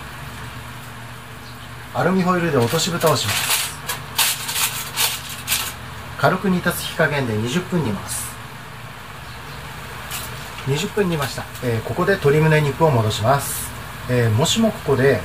アルミホイルで落とし蓋をします軽く煮立つ火加減で20分煮ます20分煮ました、えー、ここで鶏胸肉を戻します、えー、もしもここで